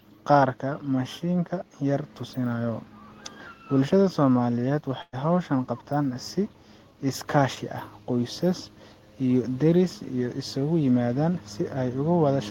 ama mararka qaar mashiin yar oo tusinaayo. Bulshada Soomaaliyeed waxay hawshan u qabtaan si is kaashi ah. Qoysas iyo deris ayaa isugu yimaada si ay uga wada